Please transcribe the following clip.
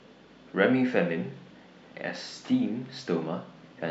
Remifemin Esteem Stoma and